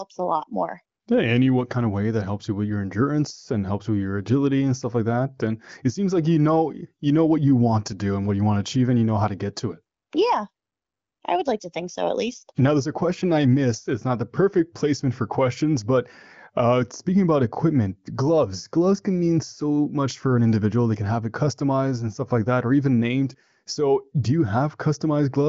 helps a lot more. Yeah, any what kind of way that helps you with your endurance and helps with your agility and stuff like that. And it seems like you know you know what you want to do and what you want to achieve and you know how to get to it. Yeah. I would like to think so at least. Now there's a question I missed. It's not the perfect placement for questions, but uh, speaking about equipment, gloves. Gloves can mean so much for an individual. They can have it customized and stuff like that, or even named. So, do you have customized gloves?